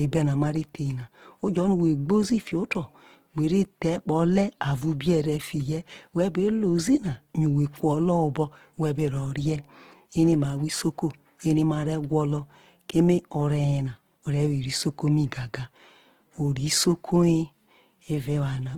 ebe̠ no̠ ma re thei na oje̠ ro̠no̠ whe gbe ozi fiho̠ oto̠ whe re thei epuo o̠le̠ avo̠ ibie̠re̠ fiho̠ ei whe̠ be lo̠ ozi na yo̠ whe̠ kri o̠le̠ ho̠ obo̠ no̠ whe̠ be ro̠ rele, ere mai ahwo isoko ma re gwolo̠ kerne ore yena o̠re̠ were isoko ma na gaga ore isoko ye euuo eware na